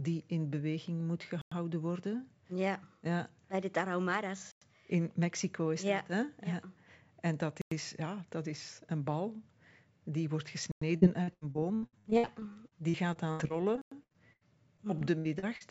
die in beweging moet gehouden worden. Ja, ja. bij de Tarahumaras. In Mexico is dat, hè? Ja. En dat is, ja, dat is een bal die wordt gesneden uit een boom. Ja. Die gaat aan het rollen. Op mm. de middag stel